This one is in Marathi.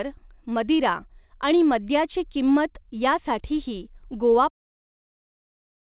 मदिरा आणि मद्याची किंमत यासाठीही गोवा प्रसिद्ध आहे,